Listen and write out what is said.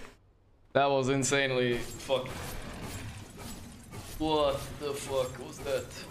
That was insanely fuck. What the fuck was that?